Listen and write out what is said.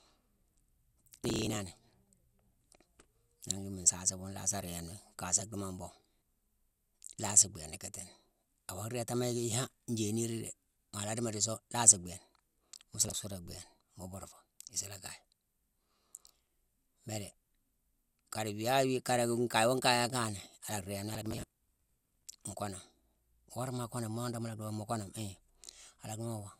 Nii iyéyenani, nanghla mu nsaasi fune lasa réémeni kasa dhimo mbon laasi bhééna kitine. Awa réétamo yicki han njéye nééri dé, maa a la dimo song laasi bhééna. Mu suulasi suudé bhééna mu buurfo issula kaye. Mbéé dé, kaade biyayewi-kaade nkayoo nkaye akayeni, a la réémeni, a la dimo yicki han nkoname. Worama akoname, mu la dan mu la doo mu koname, hii, a la dimo awaa.